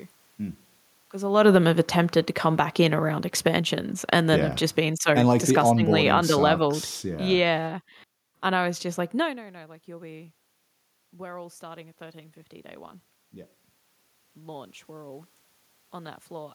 Hmm. Because mm. a lot of them have attempted to come back in around expansions and then yeah. have just been so like disgustingly underleveled. Sucks. Yeah. yeah. And I was just like, no, no, no, like you'll be we're all starting at 1350 day one. Yeah. Launch, we're all on that floor.